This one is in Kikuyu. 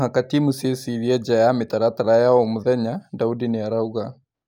mũhaka timu ciĩcirie nja ya mĩtaratara ya o mũthenya," Daudi nĩarauga.